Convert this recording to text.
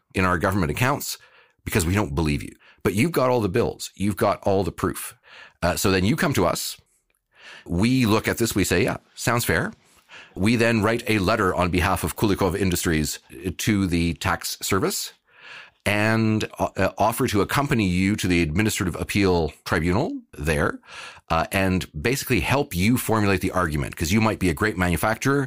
in our government accounts because we don't believe you. But you've got all the bills. You've got all the proof. Uh, so then you come to us. We look at this. We say, yeah, sounds fair. We then write a letter on behalf of Kulikov Industries to the tax service and uh, offer to accompany you to the administrative appeal tribunal there uh, and basically help you formulate the argument because you might be a great manufacturer,